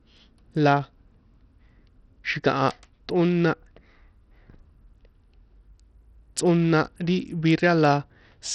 la xi̱kaha tꞌóna tsꞌóna ri virria na